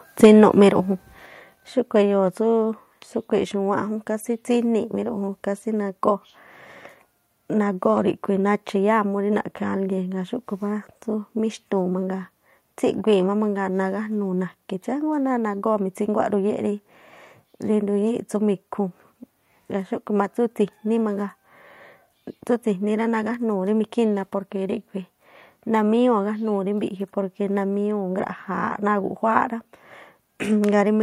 tsinuꞌ miruꞌjun, xúꞌkhui̱ eyo̱o̱ tsúú tsúꞌkhui̱i̱ꞌ xu̱wáánꞌ jún, kásí tsínii̱ꞌ miruꞌjuu̱n kasí nagóo̱, nagóo̱ ríꞌkhui̱ nadxa̱ iyáa̱ murí. Ŋgaa̱ xúꞌkhu̱ tsú míxtu̱u̱n mangaa, tsíguii̱ má mangaa̱ nagájnuu̱ nake̱, tsíánguá náá nagóo̱ mitsínguá rí nduñíi̱ꞌ tsú mi̱khuu̱n. Ŋgaa̱ xúꞌkhui̱ má tsú tsi̱ní mangaa, tsú tsi̱ní nagájnuu̱ rí mikhina porque ríꞌkhui̱ namíñúu̱ ágájnuu̱ rí mbiꞌji porwur namíñuu̱ ngraꞌjaaꞌ náa̱ guꞌjuáá rá. ŋgaa̱ rí